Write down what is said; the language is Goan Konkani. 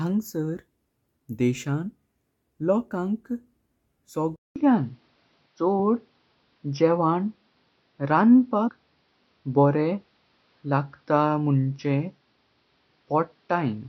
हँसर देशां लोकांक सगल्यान छोद जेवण रांपाक दोरे लागता। मुळें पुटीन